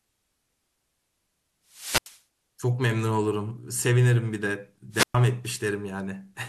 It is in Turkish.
Çok memnun olurum. Sevinirim bir de. Devam etmişlerim yani.